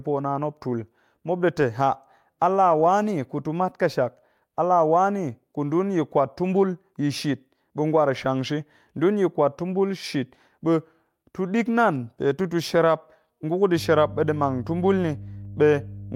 poo naan mop tul, mop ɗi te ha! A laa wani ku tu mat ƙɨshak, a laa wani ku ndun kwat tumbul yi shiit ɓe ngwar shang shi, nɗun yi kwat tumbul shiit ɓe tu ɗik nnan pe ti tu shirap ngu ku ɗi shirap ɓe ɗi mang tumbul ni ɓe ngwar